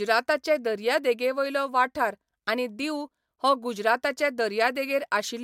गुजराताचे दर्यादेगेवयलो वाठार आनी दीऊ हो गुजराताचे दर्यादेगेर आशिल्लो